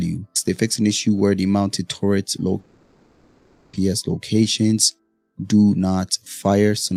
volume. So they fixed an issue where the mounted turrets located FPS locations do not fire. So